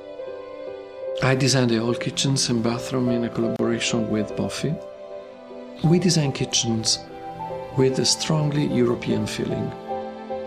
I designed the whole kitchens and bathroom in a collaboration with Boffi. We design kitchens with a strongly European feeling.